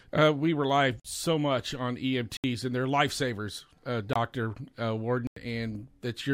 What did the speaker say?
Uh, we rely so much on EMTs and they're lifesavers uh, doctor uh, Worden, and it's your